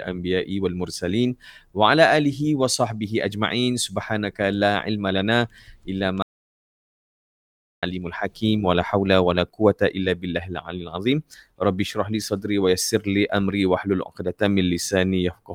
anbiya'i wal mursalin wa ala alihi wa sahbihi ajma'in. Subhanaka la ilma lana illa ma alimul hakim wa la hawla wa la quwwata illa billahil aliyil azim. Rabbi shrah li sadri wa yassir li amri wa hlul 'uqdatam min lisani yafqahu